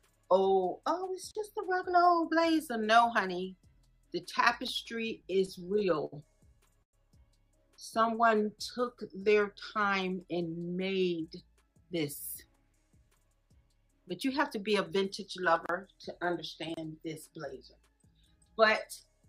Oh, oh, it's just a regular old blazer. No, honey, the tapestry is real. Someone took their time and made this. But you have to be a vintage lover to understand this blazer. But